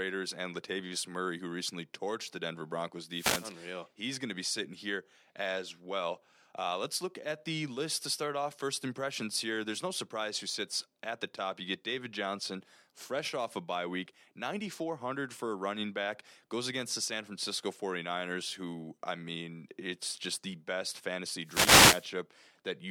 Raiders and Latavius Murray, who recently torched the Denver Broncos defense. Unreal. He's going to be sitting here as well. Uh, let's look at the list to start off. First impressions here. There's no surprise who sits at the top. You get David Johnson, fresh off a of bye week, 9,400 for a running back, goes against the San Francisco 49ers, who, I mean, it's just the best fantasy dream matchup that you